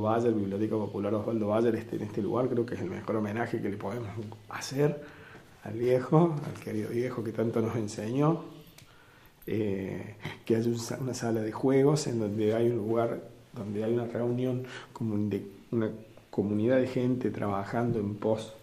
Bayer, Biblioteca Popular Osvaldo Bayer, esté en este lugar creo que es el mejor homenaje que le podemos hacer al viejo, al querido viejo que tanto nos enseñó. Eh, que hay una sala de juegos en donde hay un lugar, donde hay una reunión de una comunidad de gente trabajando en pos